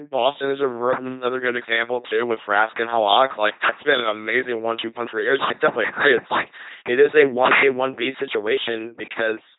Boston is a, another good example too with Rask and Halak. Like that's been an amazing one-two punch for years. I definitely agree. It's like it is a one A one B situation because